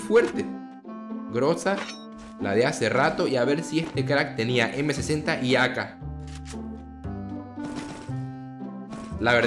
fuerte. Grosa, la de hace rato, y a ver si este crack tenía M60 y AK. La verdad